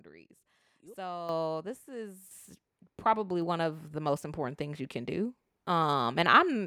boundaries. Yep. So this is probably one of the most important things you can do. Um, and I'm